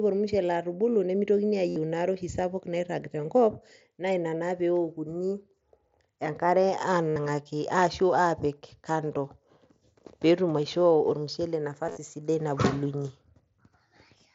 olmushele atubulu nimitokini oshi aayiu ina are sapuk oshi nairag tenkop naa ina naa peokuni enkare anankaki ashu aapik kando, peetum aishoo olmushele nafasi sidai nabulunyi.